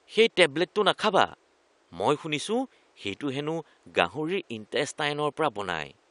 সেই টেবলেটটো নাখাবা। মই শুনিছোঁ সেইটো হেনো গাহৰিৰ ইনটেষ্টাইনৰ পৰা বনায়।